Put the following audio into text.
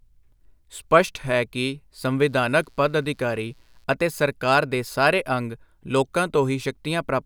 ਸਪੱਸ਼ਟ ਹੈ ਕਿ ਸੰਵਿਧਾਨਕ ਪਦਅਧਿਕਾਰੀ ਅਤੇ ਸਰਕਾਰ ਦੇ ਸਾਰੇ ਅੰਗ ਲੋਕਾਂ ਤੋਂ ਹੀ ਸ਼ਕਤੀਆਂ ਪ੍ਰਾਪਤ